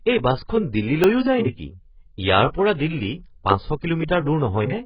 এই বাছখন দিল্লীলৈও যায় নেকি? ইয়াৰ পৰা দিল্লী ৫০০ কিলোমিটাৰ দূৰ নহয়নে?